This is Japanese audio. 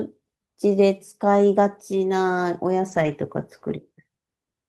事で使いがちなお野菜とか作り。